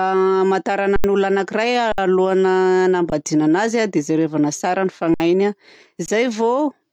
amantarana ny olona anankiray alohan'ny hanambadiana anazy a dia jerevana tsara ny fagnahiny a, izay vao